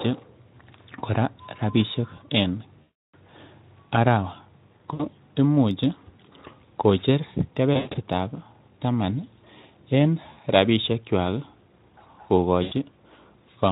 kora rapishek en arawa komuch kocher kebebertab taman en rapishekiwak kokochi